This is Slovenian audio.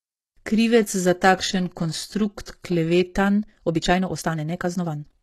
Krivec za takšen konstrukt klevetanj običajno ostane nekaznovan.